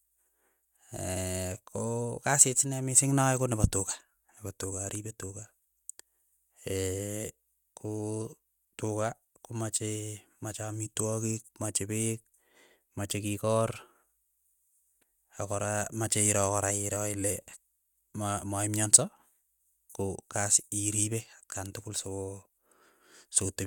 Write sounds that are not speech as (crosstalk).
(hesitation) ko kasit sine mising naae konepo tuka, pa tuka aripe tuka, (hesitation) ko tuka komache mache amitwogik mache peek mache kikoor, akora mache iroo kora iro ile ma maimyanso ko kas iripe atkan tukul soko sokotepi